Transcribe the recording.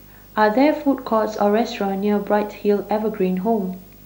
Are There Food Courts Or restaurants near Bright Hill Evergreen Home